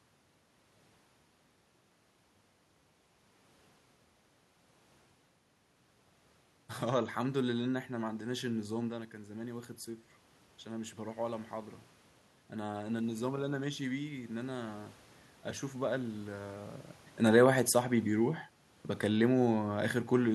اه الحمد لله ان احنا ما عندناش النظام ده انا كان زماني واخد صفر عشان انا مش بروح ولا محاضرة انا انا النظام اللي انا ماشي بيه ان انا اشوف بقى ال انا ليا واحد صاحبي بيروح بكلمه اخر كل